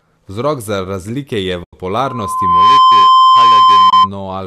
Vzrok za razlike je polarnosti molekul halogenoalkanov.